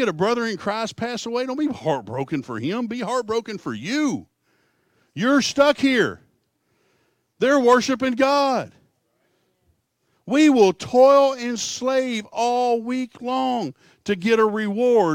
get a brother in Christ pass away, don't be heartbroken for him, be heartbroken for you. You're stuck here. They're worshiping God. We will toil and slave all week long to get a reward